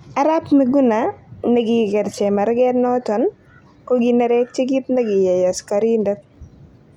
Arap Miguna, nekiker chemargat noton kokinerekyi kit nekiyai asikakoridet.